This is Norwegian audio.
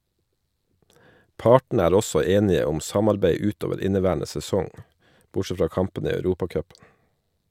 Partene er også enige om samarbeid ut over inneværende sesong, bortsett fra kampene i europacupen.